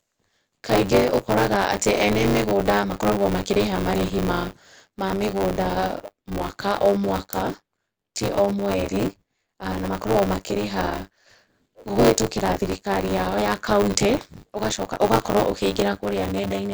Kaingĩ ũkoraga atĩ ene mĩgũnda makoragwo makĩrĩha marĩhi ma mĩgũnda mwaka o mwaka, ti o mweri, aah na makoragwo makĩrĩha kũhetũkĩra thirikari yao ya kauntĩ, ũgacoka ũgakorwo ũkaingĩra kũrĩa nenda-inĩ